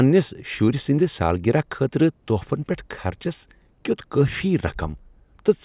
پننِس شُرۍ سٕندِ سالگِرہ خٲطرٕ تحفن پیٹھ خرچس کیُت کٲفی رقم تہٕ